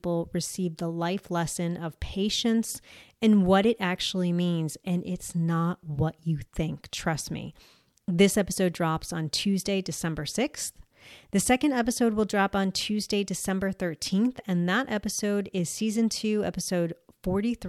people receive the life lesson of patience and what it actually means. And it's not what you think, trust me. This episode drops on Tuesday, December 6th. The second episode will drop on Tuesday, December 13th, and that episode is season two, episode 43